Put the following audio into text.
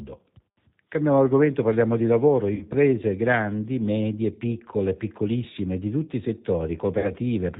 Cambiamo argomento, parliamo di lavoro, imprese grandi, medie, piccole, piccolissime, di tutti i settori, cooperative,